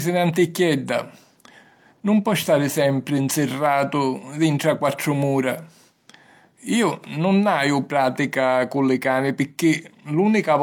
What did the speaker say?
nanticchiedda. Nun po stari sempri nsirratu dintra quattru mura! Iu nun haju pràtica cu li cani picchì l'ùnica